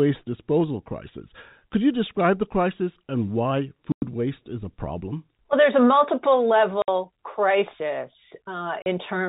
waste disposal crisis. Could you describe the crisis and why food waste is a problem? Well, there's a multiple level crisis uh, in terms